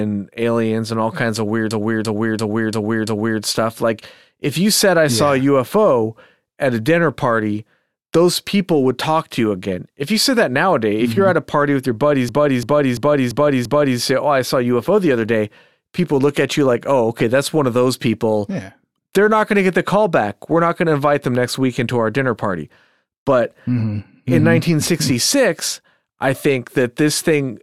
and aliens and all kinds of weird stuff. Like if you said I yeah. saw a UFO at a dinner party, those people would talk to you again. If you said that nowadays, mm-hmm. if you're mm-hmm. at a party with your buddies, and say, "Oh, I saw a UFO the other day," people look at you like, "Oh, okay, that's one of those people." Yeah. They're not going to get the call back. We're not going to invite them next week into our dinner party. But mm-hmm. in mm-hmm. 1966, I think that this thing